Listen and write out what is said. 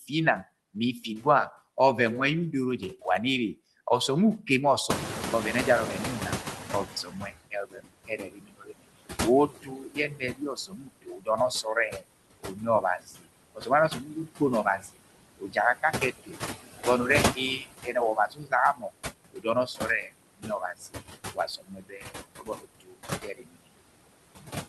itinana, ma ifid gwa ọvẹn nwẹ nwẹ udoro je wa ne erẹ. Ọsọm wẹ uru ukemi ọsọm ga ọve̱n ejara ọvẹn yẹ una ọsọm nwe ọvẹn nwẹ ẹrẹ ẹrimini urimi Wa utu yẹ ẹnẹ b yẹ ọsọm uto, udọnọ sọọd e unyi Ọbazi Ọsọm ẹjara ọsọm wẹ uru ukpọnọ Ọbazi ga akake etu, ugọnọ e e ye̱nẹ wa Ọbazi uzaga mo, udọno sọọd unyi Obazi wa asọm nwẹ bẹ agọnọ utu yẹ erimini.